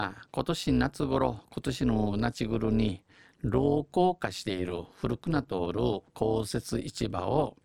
は今年夏頃今年の夏ぐるに老高化している古くなとおる公設市場を